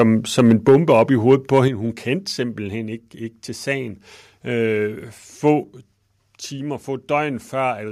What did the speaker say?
som, som en bombe op i hovedet på hende. Hun kendte simpelthen ikke, ikke til sagen. Øh, få timer, få døgn før, at